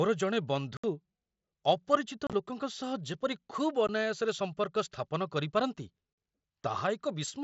ମୋର ଜଣେ ବନ୍ଧୁ ଅପରିଚିତ ଲୋକଙ୍କ ସହ ଯେପରି ଖୁବ୍ ଅନାୟାସରେ ସମ୍ପର୍କ ସ୍ଥାପନ କରିପାରନ୍ତି, ତାହା ଏକ ବିସ୍ମୟ।